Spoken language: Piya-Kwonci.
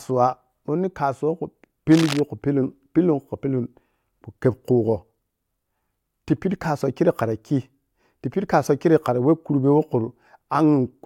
kasuwa ko ni kasuwa woh khe pilgi khu pilun-khu pilun khu kheb khugb tipidi kasuwa kirei khara khii, tipidi kasuwa kirrei khara weh kurbe woh khara anyi